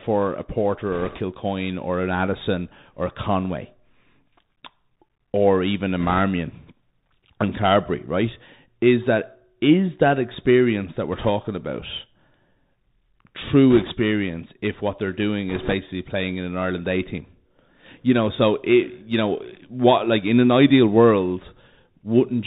for a Porter or a Kilcoyne or an Addison or a Conway or even a Marmion and Carbery, right, is that is that experience that we're talking about true experience if what they're doing is basically playing in an Ireland A team? You know, so it, you know, what like in an ideal world, wouldn't